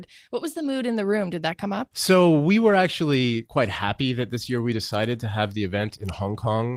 What was the mood in the room? Did that come up? So we were actually quite happy that this year we decided to have the event in Hong Kong